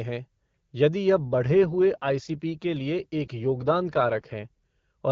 हैं यदि यह बढ़े हुए आई सी पी. के लिए एक योगदान कारक है , और